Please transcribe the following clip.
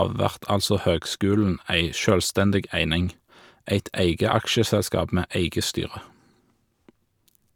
av vert altså høgskulen ei sjølvstendig eining, eit eige aksjeselskap med eige styre.